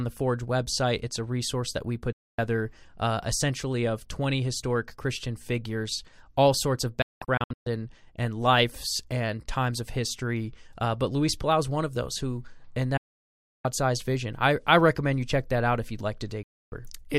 the Forge website. It's a resource that we put together, uh, essentially of 20 historic Christian figures, all sorts of backgrounds and and lives and times of history. Uh, but Luis Palau is one of those who and that God Sized Vision. I, I recommend you check that out if you'd like to dig deeper.